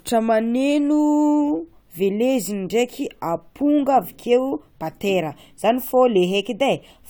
maneno veleziny ndraiky amponga avekeo batera, zay fô le heky edy e